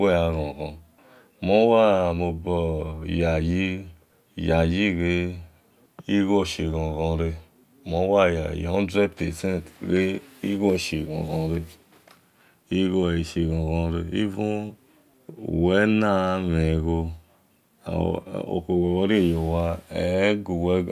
ghon-ghon mowa yayi ghe igho oshio-ghon-ghon me 100% ghe igho osho oghon-ghonre even uwe na gha mhen igho okhuo nume rie yowa